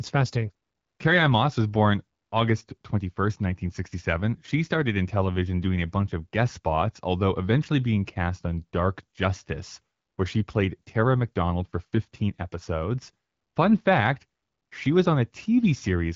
it's fascinating. Carrie-Anne Moss was born August 21st, 1967. She started in television doing a bunch of guest spots, although eventually being cast on Dark Justice, where she played Tara McDonald for 15 episodes. Fun fact she was on a TV series